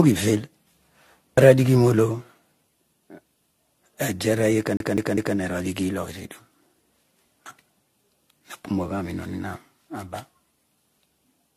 iveh, aruadighi roolo ediarooy ekona ighill ogho tedim abumogh ugha roi hou ihan aba